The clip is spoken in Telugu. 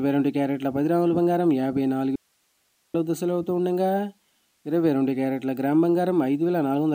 రెండు క్యారెట్ల పది గ్రాముల బంగారం యాభై నాలుగు దశలు అవుతూ ఉండగా ఇరవై రెండు క్యారెట్ల గ్రామ్ బంగారం ఐదు వేల నాలుగు వందల